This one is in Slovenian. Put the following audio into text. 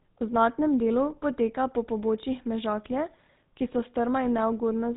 V znatnem delu poteka po pobočjih Mežaklje, ki so strma in neugodna